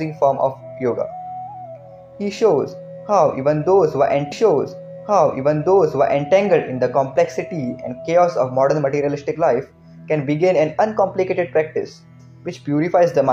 form of yoga. He shows how even those who are entangled in the complexity and chaos of modern materialistic life can begin an uncomplicated practice which purifies the